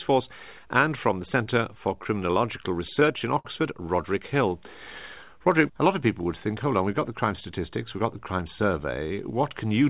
Force, and from the Centre for Criminological Research in Oxford, Roderick Hill. Roderick, a lot of people would think, hold on, we've got the crime statistics, we've got the crime survey. What can you